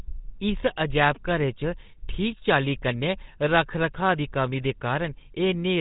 इस अजैबघरै च ठीक चाल्ली कन्नै रक्ख-रखाऽ दी कमी दे कारण एह् न्हेरा,